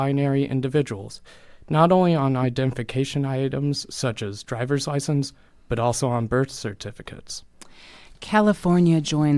binary individuals, not only on identification items such as driver's license, but also on birth certificates. California joins